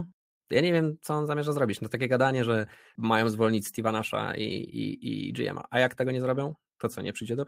Ja nie wiem, co on zamierza zrobić. No takie gadanie, że mają zwolnić Steve'a Nasza i, i, i GM'a. A jak tego nie zrobią? To co, nie przyjdzie do